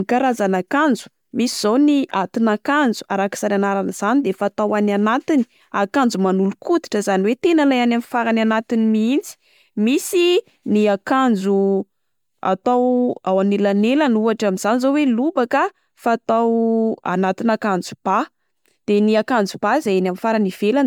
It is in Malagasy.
karazana akanjo misy izao ny atin'akanjo arak'izany anarany izany de fatao any anatiny, akanjo manolo-koditra izany oe tena ilay any amin'ny farany anatiny mihitsy. Misy ny akanjo atao ao anelanelany ohatra amin'izany zao oe ny lobaka fatao anatina akanjo bà, de ny akanjo bà izay eny amin'ny farany ivelany